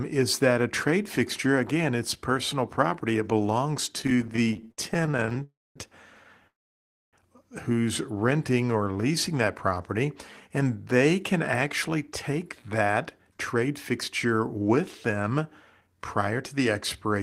is that a trade fixture, again, it's personal property. It belongs to the tenant who's renting or leasing that property, and they can actually take that trade fixture with them prior to the expiration